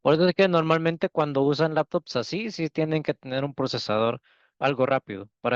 Por eso es que normalmente cuando usan laptops así, sí tienen que tener un procesador algo rápido para